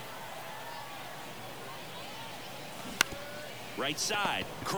Right side,